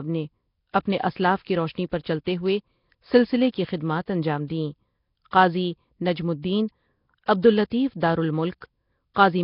نے اپنے اَسلاف کی روشنی پر چلتے ہوئے سلسلے کی خدمات انجام دیں قاضی نجم الدین ،عبد الطیف دارُ الملک، قاضی